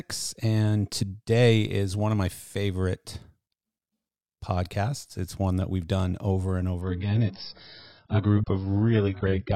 And today is one of my favorite podcasts. It's one that we've done over and over again. It's a group of really great